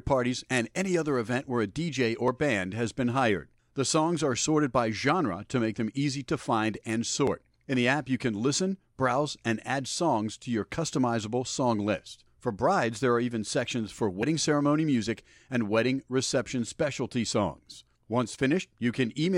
parties, and any other event where a DJ or band has been hired. The songs are sorted by genre to make them easy to find and sort. In the app, you can listen, browse, and add songs to your customizable song list. For brides, there are even sections for wedding ceremony music and wedding reception specialty songs. Once finished, you can email